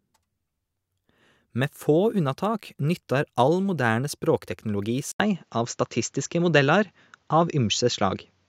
Med få unnatak nyttar all moderne språkteknologi seg av statistiske modellar av ymse slag.